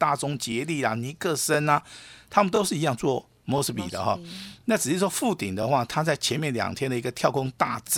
大中杰力啊、尼克森啊，他们都是一样做摩斯比的哈。那只是说负顶的话，它在前面两天的一个跳空大涨，